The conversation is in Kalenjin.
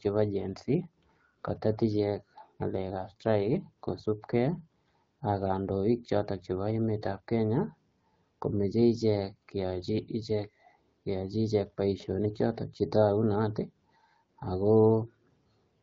chebo Genz kotet ichek ng'alek ab strike kosibke ak kondoik choton chebo emet ab Kenya komache ichek keyoche ichek boisionik choton chetogunot ii ako